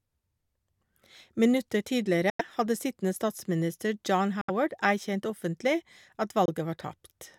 Minutter tidligere hadde sittende statsminister John Howard erkjent offentlig at valget var tapt.